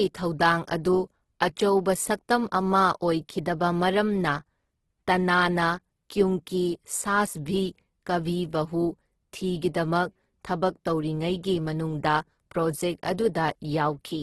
ꯊꯧꯗꯥꯡ ꯑꯗꯨ ꯑꯆꯧꯕ ꯁꯛꯇꯝ ꯑꯃ ꯑꯣꯏꯈꯤꯗꯕ ꯃꯔꯝꯅ, ꯇꯟꯅꯥꯅ ꯀ꯭ꯌꯨꯡꯀꯤ ꯁꯥꯁ ꯚꯤ ꯀꯚꯤ ꯕꯍꯨ ꯊꯤꯒꯤꯗꯃꯛ ꯊꯕꯛ ꯇꯧꯔꯤꯉꯩꯒꯤ ꯃꯅꯨꯡꯗ ꯄ꯭ꯔꯣꯖꯦꯛ ꯑꯗꯨꯗ ꯌꯥꯎꯈꯤ꯫